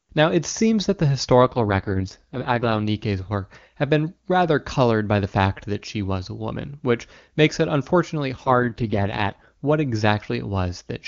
Now, it seems that the historical records of Aglaonike's work have been rather colored by the fact that she was a woman, which makes it unfortunately hard to get at what exactly it was that